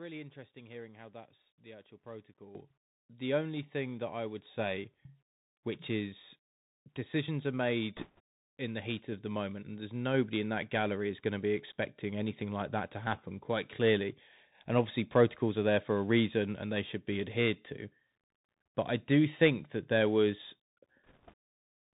really interesting hearing how that's the actual protocol. The only thing that I would say, which is decisions are made in the heat of the moment, and there's nobody in that gallery is going to be expecting anything like that to happen, quite clearly. And obviously, protocols are there for a reason and they should be adhered to. But I do think that there was.